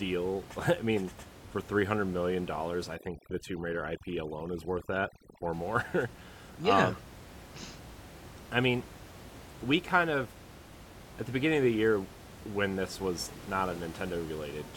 steal. I mean, for three hundred million dollars, I think the Tomb Raider IP alone is worth that or more. yeah. Um, I mean, we kind of at the beginning of the year when this was not a Nintendo related